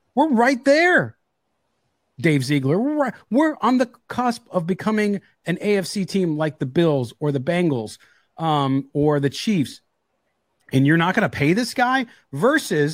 we're right there Dave Ziegler. We're, we're on the cusp of becoming an AFC team like the Bills or the Bengals um, or the Chiefs. And you're not going to pay this guy versus